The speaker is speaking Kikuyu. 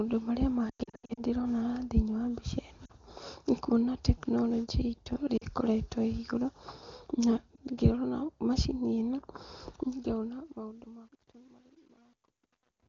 marĩa mangenagia ndĩrona haha thĩinĩ wa mbica ĩno, nĩ kuona atĩ teknoronjĩ itũ ũrĩa ĩkoretwo ĩ igũrũ. Na ngĩrora macini ĩno ngona maũndũ marakorwo mahũthĩte